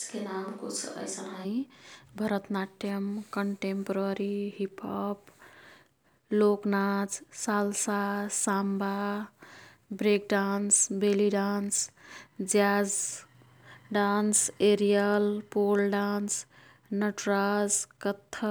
नाम कुछ ऐसन हैं। भरतनाट्यम्, कन्टेम्पररी, हिपहप, लोकनाच, salsa, samba, break dance, belly dance, jazz dance, aerial, pole dance, Nataraj, कत्थक,